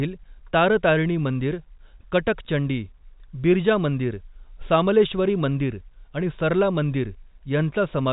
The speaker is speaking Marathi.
तारतारिणी मंदिर, कटक चंडी, बिरजा मंदिर, सामलेश्वरी मंदिर आणि सरला मंदिर यांचा